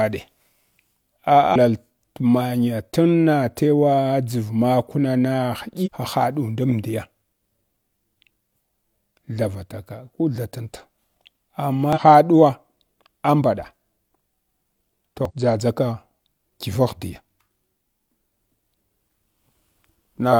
de, ah vanwudal tmainye tuna taw dʒve makunana hahadund amdiya tharataka ku thalanta. Amma hadu wa ambaɗa toh dʒaɗʒa kivegh abiye